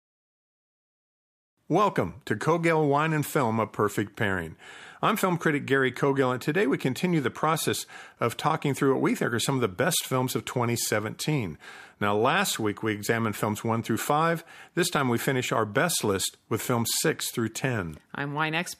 Welcome to Cogill Wine and Film A Perfect Pairing. I'm film critic Gary Cogill, and today we continue the process of talking through what we think are some of the best films of 2017. Now, last week we examined films 1 through 5. This time we finish our best list with films 6 through 10. I'm wine expert